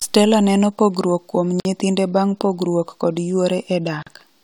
Stella neno pogruok kuom nyithinde bang' pogruok kod yuore e dak.